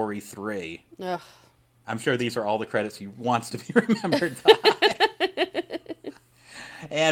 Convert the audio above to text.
Three. Ugh. I'm sure these are all the credits he wants to be remembered by. And